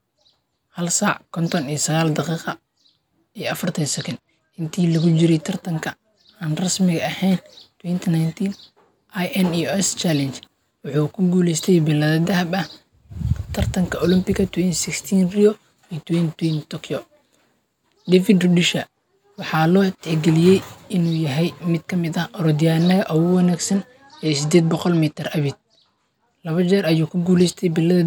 halsac konton iyo sagal daqiqaiyo afartan seken inte lagujire tartanka an rasmiga ehen sagal iyo tawan ins challenge ,wxu kuguleyte bilada daba ah tartanka olambiga 2020 Livid judisha wxa lo tixgaliyey in uyahay midkamid ah orodiyana o gu wanagsan ee soded boqol mitar lawa jer ayu kuguleyste bilada